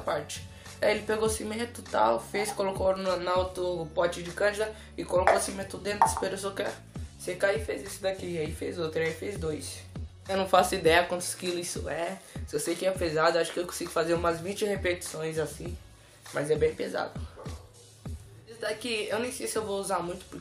parte. Aí ele pegou cimento e tal, fez, colocou no, na o pote de cândida e colocou cimento dentro, esperou só que secar e fez isso daqui. Aí fez outro, aí fez dois. Eu não faço ideia quantos quilos isso é. Se eu sei que é pesado, acho que eu consigo fazer umas 20 repetições assim. Mas é bem pesado. Isso daqui eu nem sei se eu vou usar muito porque